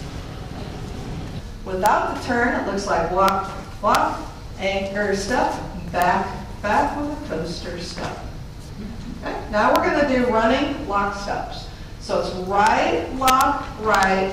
Without the turn, it looks like walk, walk, anchor, step, back, back with a coaster step. Okay, now we're going to do running lock steps. So it's right, lock, right,